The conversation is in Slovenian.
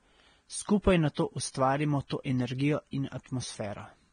Skupaj nato ustvarimo to energijo in atmosfero.